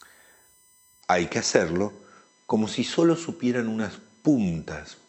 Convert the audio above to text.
Hay que hacerlo como si solo supieran unas puntas,